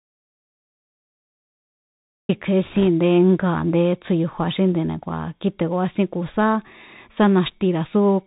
kíkje̱esín a̱ndé nga a̱ndé tsjuyujua xínde̱ne̱ kua̱ kíte̱ku̱a̱ísín ku̱ sá, sá naxtira̱ sú